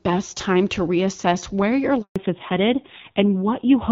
best time to reassess where your life is headed and what you hope